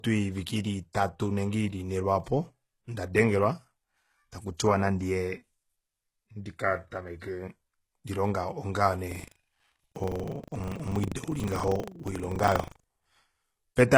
yiivike ili itatu ile ili inhe lwaapo onda dengelwa takutiwa nandiye ndika tameke oilong onga nee o- o- omwiideuli woilonga aayo ngaho.